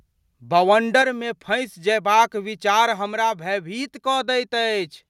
बवण्डरमे फँसि जयबाक विचार हमरा भयभीत कऽ दैत अछि।